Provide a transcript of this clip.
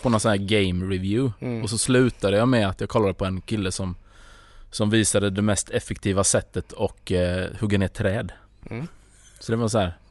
på någon sån här game review mm. och så slutade jag med att jag kollade på en kille som, som visade det mest effektiva sättet att eh, hugga ner träd. Mm. Så det var så här,